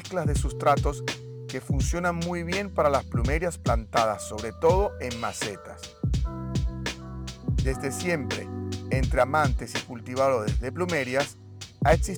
mezclas de sustratos que funcionan muy bien para las plumerias plantadas, sobre todo en macetas. Desde siempre, entre amantes y cultivadores de plumerias, ha